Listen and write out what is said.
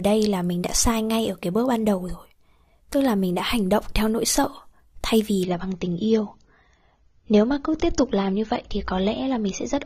đây là mình đã sai ngay ở cái bước ban đầu rồi tức là mình đã hành động theo nỗi sợ thay vì là bằng tình yêu nếu mà cứ tiếp tục làm như vậy thì có lẽ là mình sẽ rất